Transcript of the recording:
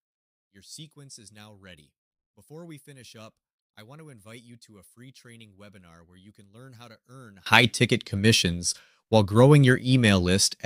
Your sequence is now ready. Before we finish up, I want to invite you to a free training webinar where you can learn how to earn high ticket commissions while growing your email list